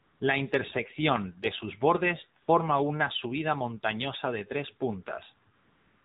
La intersección de sus bordes forma una subida montañosa de tres puntas.